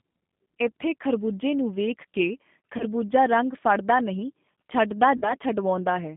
ਏਥੇ ਖਰਬੂਜ਼ੇ ਨੂੰ ਵੇਖ ਕੇ ਖਰਬੂਜ਼ਾ ਰੰਗ ਫੜਦਾ ਨਹੀਂ, ਛੱਡਦਾ ਛੁਡਵਾਉਂਦਾ ਹੈ.